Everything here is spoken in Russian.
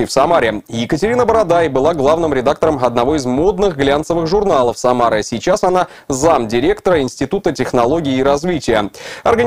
в Самаре. Екатерина Бородай была главным редактором одного из модных глянцевых журналов Самары. Сейчас она замдиректора Института технологий и развития.